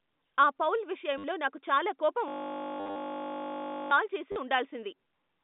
ఆ ఫౌల్ విషయంలో నాకు చాలా కోపం కాల్ చేసి ఉండాల్సింది.